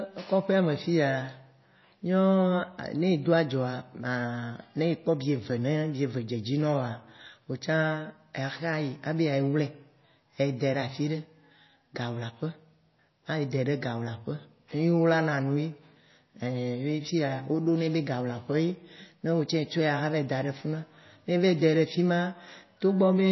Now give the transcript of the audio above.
kɔƒea me fiya, mìɔ ne edo adzɔa, maaa ne ekpɔ bieve, ne bieve dze edzi nɔ wòa, wò tsã axa yi abe yea yi wlɛ, ye ayi dɛ ɖe afiɖe, gawlaƒe. mayi dɛ ɖe gawlaƒe, mì wlana nu ye. Ein fiya woɖonɛ be gawlaƒe ye. Ne wò tsã etsɔa, axɔ va yi da ɖe fufua, ne e va yi dɛ ɖe fima, togbɔ